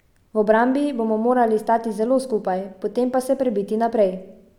V obrambi bomo morali stati zelo skupaj, potem pa se prebiti naprej.